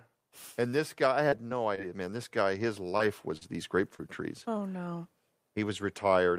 And this guy, I had no idea, man. This guy, his life was these grapefruit trees. Oh no. He was retired,